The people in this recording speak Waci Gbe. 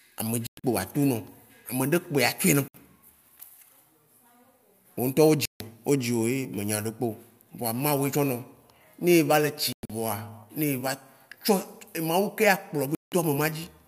Amedzi kpo ba to nɔ, ameɖe kpoe ya tsɔe nɔ. Wò ŋutɔ wo wo dziwò ye menya ŋɖekpe o, vɔa Mawu ye tsɔ nɔ, ne eva le tsi voa, ne eva tsɔ, Mawu ke akplɔwò be to amema dzi,